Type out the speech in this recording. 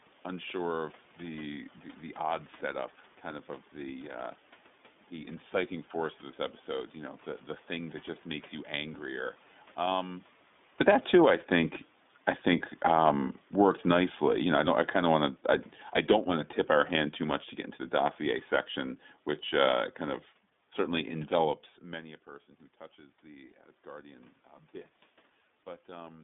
unsure of the the, the odd setup, kind of of the uh, the inciting force of this episode, you know, the the thing that just makes you angrier. Um, but that too, I think, I think um, worked nicely. You know, I don't, I kind of want to, I, I don't want to tip our hand too much to get into the dossier section, which uh, kind of certainly envelops many a person who touches the Asgardian uh, bits. But um,